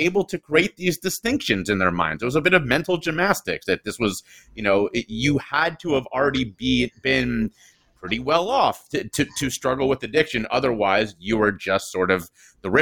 able to create these distinctions in their minds. It was a bit of mental gymnastics that this was, you know, it, you had to have already be been pretty well off to, to, to struggle with addiction. Otherwise, you were just sort of the